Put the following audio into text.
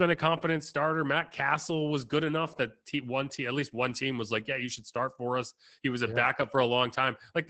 been a competent starter. Matt Cassel was good enough that one team, at least one team, was like, "Yeah, you should start for us." He was a yeah. backup for a long time. Like